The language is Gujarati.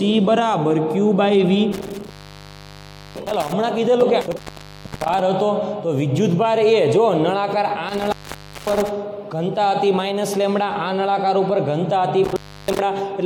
સી બરાબર ક્યુ બાય વી હમણાં કીધેલું કે હતો તો વિદ્યુત ભાર એ જો નળાકાર આ ઘનતા હતી માઇનસ લેમડા આ નળાકાર ઉપર ઘનતા હતી લેમડા એટલે